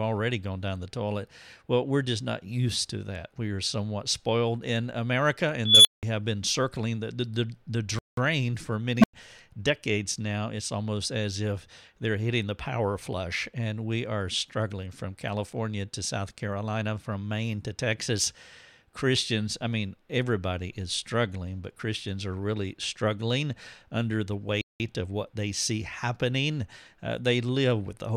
already gone down the toilet. Well, we're just not used to that. We are somewhat spoiled in America, and have been circling the, the, the, the, drain for many decades now, it's almost as if they're hitting the power flush, and we are struggling from California to South Carolina, from Maine to Texas. Christians, I mean, everybody is struggling, but Christians are really struggling under the weight of what they see happening. Uh, they live with the